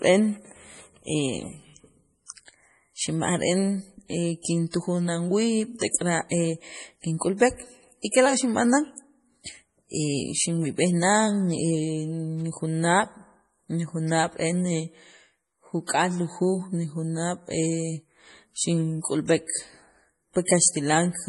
re'en he xinb'aj re'en e kintujuj nan wiib', tek'ara' kink'ulb'ek y kela' xinb'anan, e xinwiyb'ej nan nijunaab', nijunaab' re'en juk'al lujuuj he xink'ulb'ek, pi kaxtilan